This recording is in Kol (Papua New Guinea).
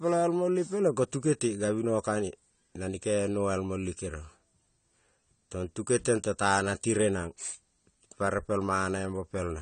al mole peleng ko tuke te gavinoga ka ne na kea at no al mole keriong, tong tuke tento tanang tire-nang pa repel manavembo pel